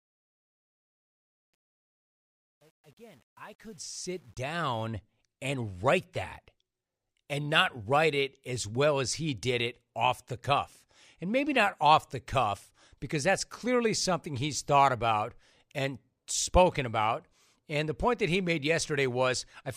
incredible. But you know what's amazing? Like, again, I could sit down and write that and not write it as well as he did it off the cuff. And maybe not off the cuff, because that's clearly something he's thought about and spoken about. And the point that he made yesterday was I